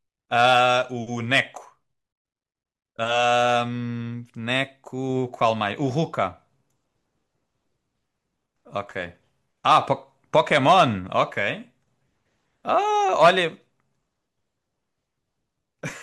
Ah, o Neko. Ahm, Neko. Qual mais? O Ruka. Ok. Ah, po- Pokémon. Ok. Ah, olha.